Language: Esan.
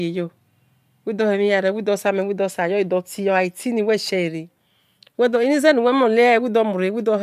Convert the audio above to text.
wereyo weduhimi hirere wedusimi wesiyo odutie oaitieni wesheara na izena uwemulen wedumure